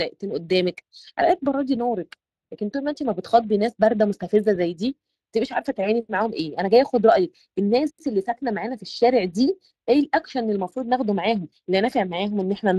زعقتين قدامك على قد بردي نورك لكن طول ما انت ما بتخاطبي ناس بارده مستفزه زي دي ما تبقيش عارفه تعملي معاهم ايه انا جايه اخد رايك الناس اللي ساكنه معانا في الشارع دي ايه الاكشن اللي المفروض ناخده معاهم اللي نافع معاهم ان احنا